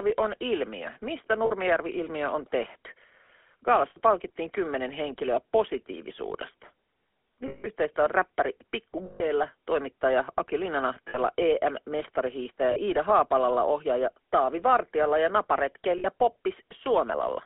on ilmiö. Mistä Nurmijärvi-ilmiö on tehty? Gaalassa palkittiin kymmenen henkilöä positiivisuudesta. Mitä yhteistä on räppäri Pikku toimittaja Aki Linnanahteella, EM-mestarihiihtäjä Iida Haapalalla, ohjaaja Taavi Vartialla ja naparetkeilijä Poppis Suomelalla?